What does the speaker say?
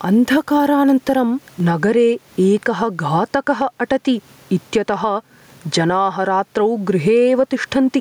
अन्धकारानन्तरं नगरे एकः घातकः अटति इत्यतः जनाः रात्रौ गृहे एव तिष्ठन्ति।